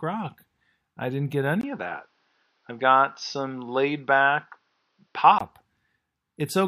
rock. I didn't get any of that. I've got some laid-back pop. It's